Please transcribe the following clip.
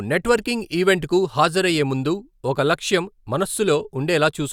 networking ఈవెంట్కు హాజరయ్యే ముందు, ఒక లక్ష్యం మనస్సులో ఉండేలా